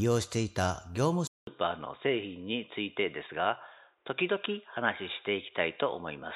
用していた業務スーパーの製品についてですが、時々話していきたいと思いま